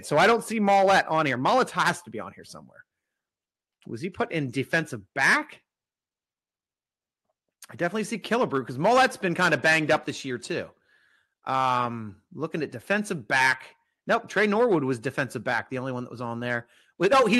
So I don't see Maulet on here. Maulet has to be on here somewhere. Was he put in defensive back? I definitely see Killebrew because Maulet's been kind of banged up this year too. Um, looking at defensive back. Nope, Trey Norwood was defensive back, the only one that was on there. With oh, he